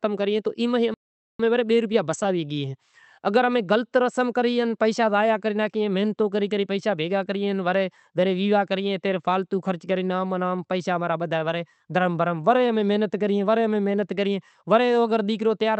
میں داخلا لیدہی